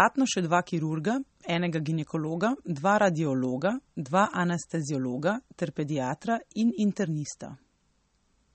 Dodatno še dva kirurga, enega ginekologa, dva radiologa, dva anesteziologa ter pediatra in internista.